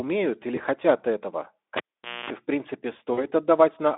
умеют или хотят этого? Какие в принципе стоит отдавать на